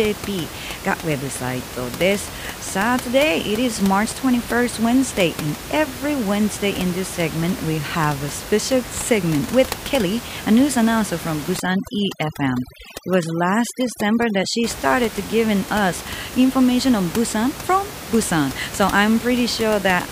がウェブサイトですさあ today it is March 21st Wednesday and every Wednesday in this segment we have a special segment with Kelly Kelly, a news announcer from Busan EFM. It was last December that she started to giving us information on Busan from Busan. So I'm pretty sure that